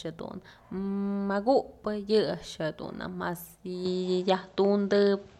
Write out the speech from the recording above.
jedun makupë yë a'ax jedun mas yajtundëp.